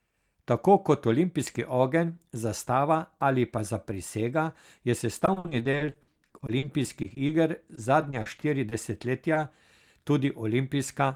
Tako kot olimpijski ogenj, zastava ali pa zaprisega je sestavni del olimpijskih iger zadnja štiri desetletja tudi olimpijska